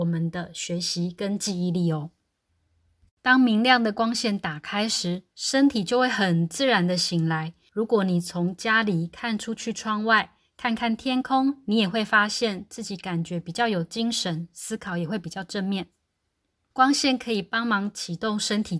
们的学习跟记忆力哦。当明亮的光线打开时，身体就会很自然的醒来。如果你从家里看出去窗外，看看天空，你也会发现自己感觉比较有精神，思考也会比较正面。光线可以帮忙启动身体